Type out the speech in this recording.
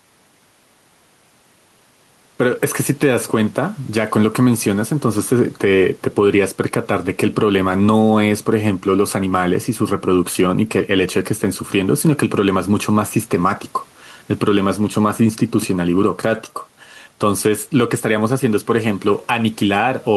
Pero es que si te das cuenta, ya con lo que mencionas, entonces te, te- te podrías percatar de que el problema no es, por ejemplo, los animales y su reproducción y que el hecho de que estén sufriendo, sino que el problema es mucho más sistemático. El problema es mucho más institucional y burocrático. Entonces, lo que estaríamos haciendo es, por ejemplo, aniquilar